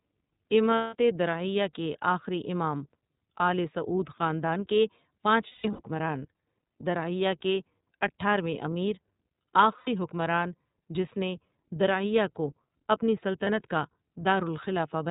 ، امارتِ درعیہ کے آخری امام، آلِ سعود خاندان کے پانچویں حکمران، درعیہ کے اٹھارویں امیر، آخری حکمران جس نے درعیہ کو اپنی سلطنت کا دارُالخلافہ